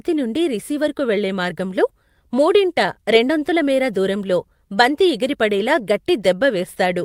నుండి రిసీవర్కు వెళ్ళే మార్గంలో, మూడింట రెండొంతుల మేర దూరంలో బంతి ఎగిరిపడేలా గట్టి దెబ్బ వేస్తాడు.